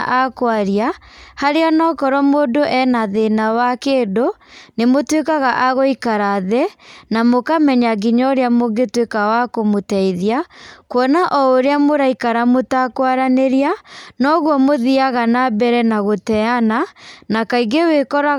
akwaria, harĩa onokorwo mũndũ ena thĩna wa kĩndũ nĩmũtwĩkaga a gũikara thĩĩ na mũkamenya nginya ũrĩa mũngĩtwĩka wa kũmũteithia, kuona o urĩa mũraikara mũtakwaranĩria, noguo mũthiaga nambere na gũteana, na kaingĩ wĩkoraga